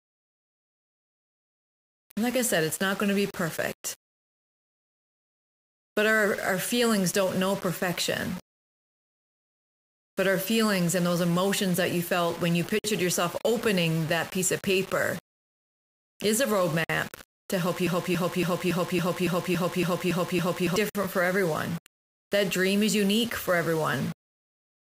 And like I said, it's not going to be perfect. But our, our feelings don't know perfection. But our feelings and those emotions that you felt when you pictured yourself opening that piece of paper is a roadmap to help you different for everyone. That dream is unique for everyone.